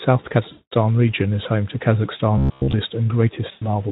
South Kazakhstan Region is home to Kazakhstan's oldest and greatest marvels.